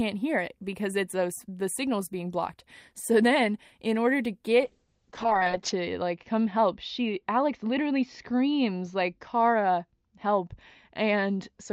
can't hear it because it's a, the signal's being blocked. So then, in order to get Kara to like come help, she Alex literally screams like Kara help. And so